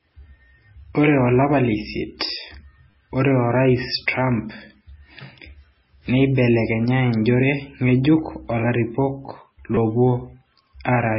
Ore olapa leisiet ore Orais Trumpneibelekenye enjore ngejuk olaripok lopwo ara